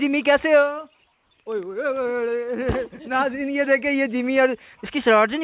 Jimmy कैसे हो नाजरीन ये देखे ये जिमी और इसकी शरारत नहीं